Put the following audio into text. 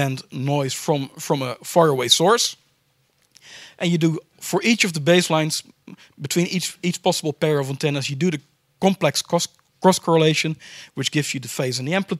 noise from, from a faraway source. And you do, for each of the baselines, between each, each possible pair of antennas, you do the complex cross, cross correlation, which gives you the phase and the amplitude.